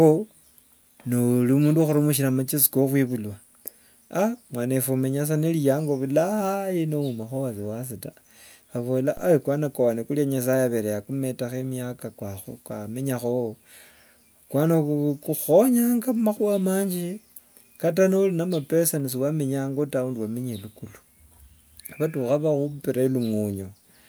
nori omundu wo- khutumishira machesi ko- khwibulwa mwanefu omenya sa ne- rianga bulai no- oumakho wasiwasi ta! Vavola kwana kwani kulyaa nyasaye yabere yakumetakho emiaka kwa- kwamenyakho- o okwano okwo kukhonyanga mumakhuwa manji. Kata nori na mapesa nisi- wamenyao angoo ta, aundi wamenya elukulu. Batukha bakhupire lungunya